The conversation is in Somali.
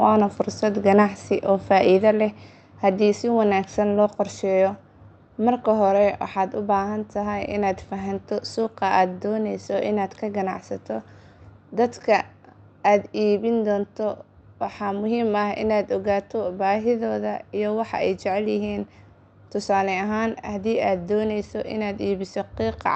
waana fursad ganacsi oo faa'iido leh haddii si wanaagsan loo qorsheeyo. Marka hore waxaad u baahan tahay inaad fahanto suuqa aad dooneyso inaad ka ganacsato. Dadka aad iibin doonto waa muhiim inaad ogaato baahidooda iyo waxa ay jecel yihiin. Tusaale ahaan, haddii aad dooneyso inaad iibiso qiiqa